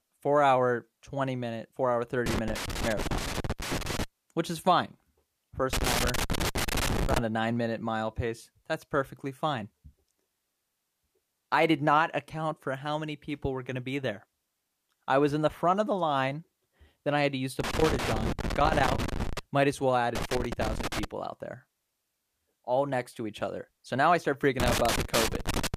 four hour, 20 minute, four hour, 30 minute marathon, which is fine. First timer, around a nine minute mile pace. That's perfectly fine. I did not account for how many people were going to be there. I was in the front of the line. Then I had to use the porta john, got out, might as well added 40,000 people out there, all next to each other. So now I start freaking out about the COVID.